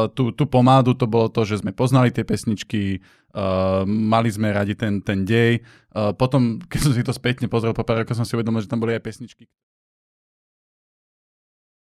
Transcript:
tú, tú pomádu to bolo to, že sme poznali tie pesničky, Uh, mali sme radi ten, ten dej. Uh, potom, keď som si to spätne pozrel po pár rokoch, som si uvedomil, že tam boli aj pesničky, ktoré som úplne odignoroval. To boli tak nezaujímavé.